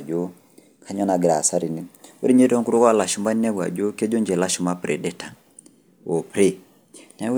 ajo kanyioo nagira aasa tene. Ore nye tenkutuk olashumpa ninepu ajo kejo nche lashumpa predator ,o pray. Neeku